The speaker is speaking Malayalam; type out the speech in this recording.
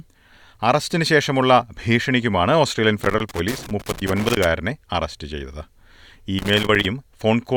അറസ്റ്റിന് ശേഷമുള്ള ഭീഷണിക്കുമാണ് ഓസ്ട്രേലിയൻ ഫെഡറൽ പോലീസ് മുപ്പത്തിയൊൻപതുകാരനെ അറസ്റ്റ് ചെയ്തത് ഇമെയിൽ വഴിയും ഫോൺ